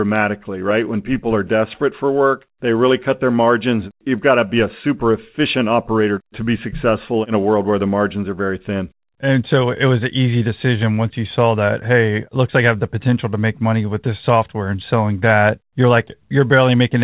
dramatically, right? When people are desperate for work, they really cut their margins. You've got to be a super efficient operator to be successful in a world where the margins are very thin. And so it was an easy decision once you saw that, hey, looks like I have the potential to make money with this software and selling that. You're like you're barely making